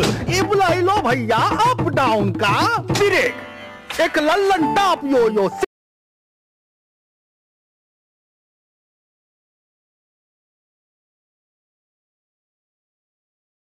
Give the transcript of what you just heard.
इब लो भैया up down का ब्रेक एक लल्लन टॉप यो यो